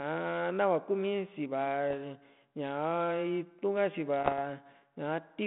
ñaa nahua kuumi si´va ñaa itu ka si´va ña